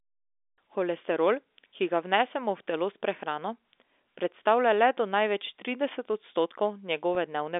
Holesterol, ki ga vnesemo v telo s prehrano, predstavlja le do največ trideset odstotkov njegove dnevne